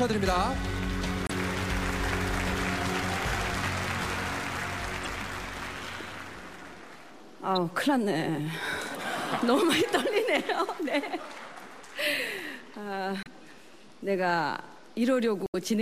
축하드립니다. 아우 큰일 났네. 너무 많이 떨리네요. 네. 아, 내가 이러려고